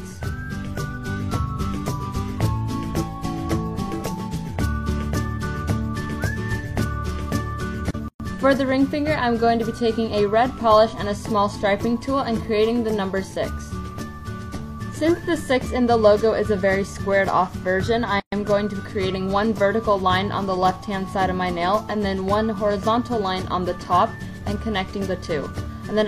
For the ring finger, I'm going to be taking a red polish and a small striping tool and creating the number 6. Since the 6 in the logo is a very squared off version, I am going to be creating one vertical line on the left hand side of my nail and then one horizontal line on the top and connecting the two. And then